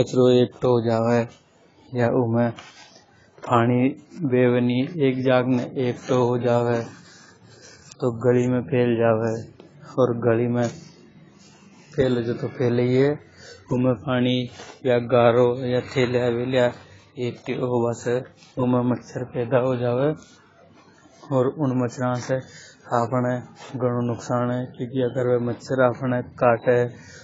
कचरों एक्टो हो जावे, या उमें पाणी एक्टो हो जावे बेवे नि। जिसे गली में पानी भरा जावे जिसे उमें पन्निया, थैलियां, एक्टी हो जावे। जिसे मच्छर पैदा हो जावे ओर उन माछरा से आफ़न ये घणों नुकसान है। क्यूंकि अगर वे मच्छर आपन ये काट लेवे